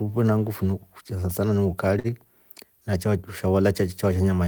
uve na ngufu sana sana ni ukari na chao sha wala chao nyama